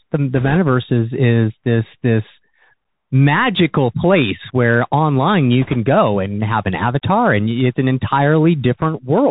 the, the metaverse is is this this magical place where online you can go and have an avatar and it's an entirely different world